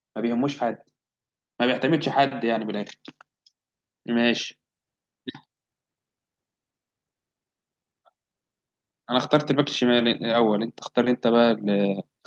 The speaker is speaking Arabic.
ما بيهموش حد ما بيعتمدش حد يعني بالاخر ماشي انا اخترت الباك الشمال الاول انت اختار انت بقى ال... اختار